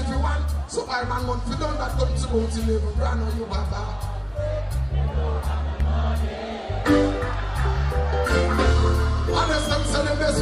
if you want. So I man want for done that come to about 11 grand on you, baba. Honest, them say them best